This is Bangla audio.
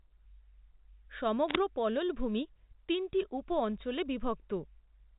সমগ্র পললভূমি তিনটি উপ অঞ্চলে বিভক্ত।